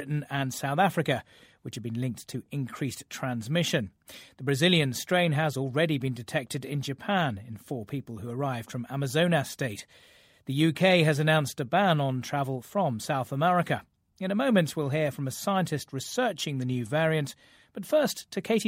Britain and South Africa, which have been linked to increased transmission. The Brazilian strain has already been detected in Japan in four people who arrived from Amazonas state. The UK has announced a ban on travel from South America. In a moment, we'll hear from a scientist researching the new variant, but first to Katie